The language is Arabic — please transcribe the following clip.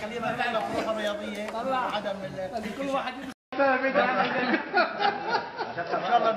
خلينا نعمل روحه رياضيه عدم كل واحد يلبس كبايه بيته ان شاء الله